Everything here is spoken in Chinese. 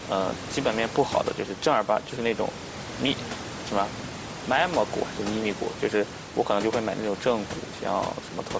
呃基本面不好的，就是正儿八就是那种咪什么 m e m A 股还是咪咪股，就是我可能就会买那种正股，像什么特